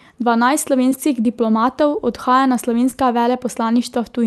Dvanajst slovenskih diplomatov odhaja na slovenska veleposlaništva v